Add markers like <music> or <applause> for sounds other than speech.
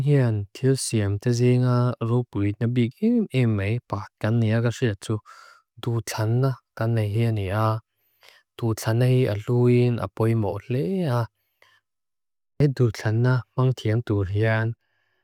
Mísinghean theosiem tezeenga arubuidnabik em em ei pa. Gan neagashechu. <hesitation> Duuchanna gan neheani a. <hesitation> Duuchanna hi aluwin apoimo ole a. <hesitation> E duuchanna mangtheam duurhean.